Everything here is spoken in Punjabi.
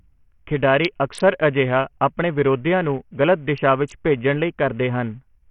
ਖਿਡਾਰੀ ਅਕਸਰ ਅਜਿਹਾ ਆਪਣੇ ਵਿਰੋਧੀਆਂ ਨੂੰ ਗਲਤ ਦਿਸ਼ਾ ਵਿੱਚ ਭੇਜਣ ਲਈ ਕਰਦੇ ਹਨ।